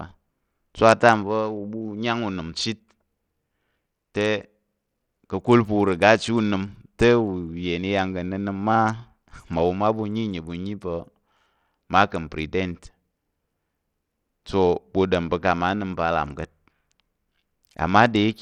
so a time va̱ u ɓa u yang unəm chit, ka̱kul pa̱ u rega chit u nəm te uyen i yà ka̱ nənəm ma, mmaɓu ma ɓu nyi nyi ɓu nyi pa̱ mma ka̱ pretend so ɓu ɗom pa̱ kang mma nəm pa lap ka̱t. Amma de